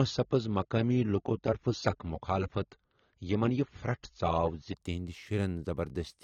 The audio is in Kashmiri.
سپٕز مقٲمی لُك٘و طرفہٕ سخ مٗخالفت یمن یہِ پھر٘ٹھ ژاو زِ تِہندِ شٗرِ یِن زبردستی